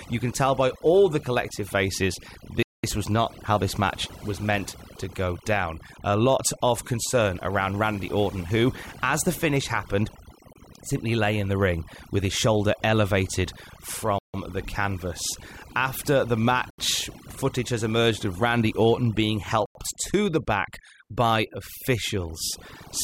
You can tell by all the collective faces this was not how this match was meant to go down. A lot of concern around Randy Orton, who, as the finish happened, simply lay in the ring with his shoulder elevated from the canvas. After the match, footage has emerged of Randy Orton being helped to the back by officials.